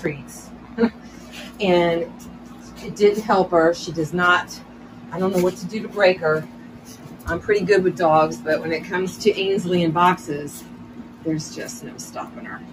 treats. and it didn't help her. She does not, I don't know what to do to break her. I'm pretty good with dogs, but when it comes to Ainsley and boxes, there's just no stopping her.